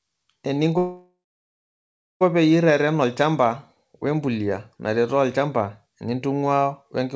Eeninko peyie ireten olchamba wembuliya naretoo olchamba, enintung'uaa